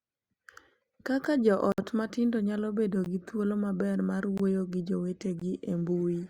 Kaka jo ot matindo nyalo bedo gi thuolo maber mar wuoyo gi jowetegi e mbui